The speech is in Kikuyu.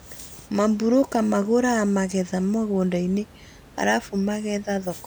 Maburũka magũraga magetha mũgũnda-inĩ arabu mageetha thoko